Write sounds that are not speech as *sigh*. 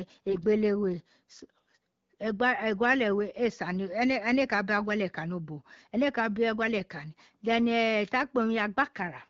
egbele we so eguale we ree sa *hesitation* ene ee ka ba eguale kani ubo ene ee la be eguale kani, then ti a kpe wun agbakara,